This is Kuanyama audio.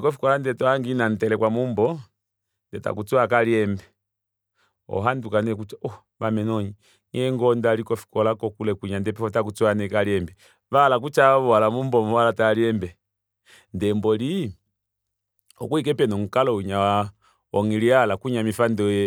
kofikola ndee tohange inamutelekwa meumbo ndee takutiwa kalye eembe oho handuka nee toti ohh vamenonye nghee ngoo ndali kofikola kokule kunya ndee otakutiwa nandi kalye eembe vahala kutya ava vauhala meumbo oomu ovauhala taali eembe ndee mboli okwali ashike pena omukalo winya wonghili yahala okunyamifa ndee